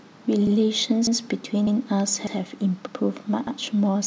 relations between us have improved much more